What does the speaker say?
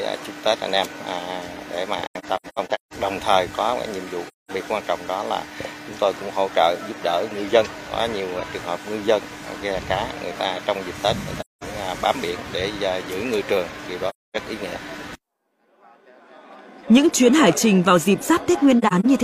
uh, chúc Tết anh em uh, để mà an tâm công tác. Đồng thời có cái nhiệm vụ biệt quan trọng đó là chúng tôi cũng hỗ trợ giúp đỡ ngư dân. Có nhiều uh, trường hợp ngư dân ghe cá người ta trong dịp Tết người uh, bám biển để uh, giữ ngư trường, điều đó rất ý nghĩa. Những chuyến hải trình vào dịp giáp Tết Nguyên đán như thế